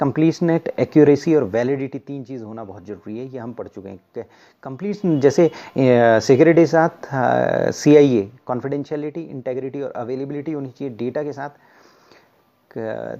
कंप्लीटनेट accuracy और validity तीन चीज़ होना बहुत ज़रूरी है ये हम पढ़ चुके हैं कंप्लीट जैसे सिक्योरिटी के साथ C I A confidentiality integrity और अवेलेबिलिटी होनी चाहिए डेटा के साथ ये